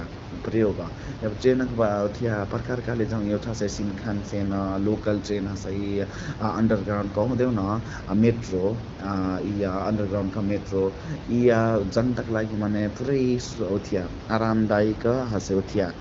प्रयोग । याबे ट्रेनक ओथिया प्रकार कहले जौ एउठा हसिय सिनखानसेन लोकल ट्रेन हसइ । अन्डरग्राउन्ड कह देउ न मेट्रो अ इय अन्डरग्राउनक मेट्रो। इथ जनताक लागि मने पुरइ ओथिया आरामदायीक हसे ओथिया